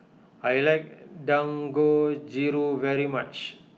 I like Dangojiru very much